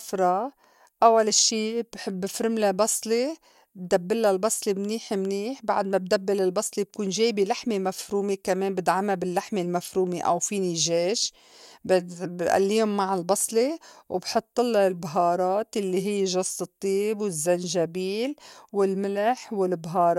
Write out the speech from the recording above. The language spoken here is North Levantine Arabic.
وصفرا. أوّل شي بحب بفرملا بصلة بدبّلا البصلة منيح منيح، بعد ما بدبّل البصلة بكون جايبة لحمة مفرومة كمان بِدعما باللّحمة المفرومة أو فيني جاج ب- بئلّين مع البصلة، وبحطلّا البهارات يلّي هي جوزة الطّيب، والزّنجبيل، والملح، والبهارات